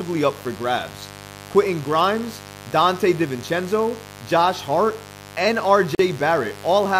up for grabs. Quentin Grimes, Donte DiVincenzo, Josh Hart, and RJ Barrett all have